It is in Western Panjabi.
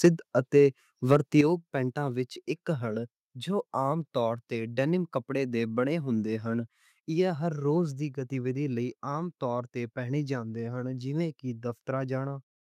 جاندے ہن۔ جو عام طور تے ڈینم کپڑے دے بنے ہندے نیں۔ ایہہ ہر روز دی کیژول ویئر عام طور تے پائیاں جاندیاں نیں۔ جی میں آفس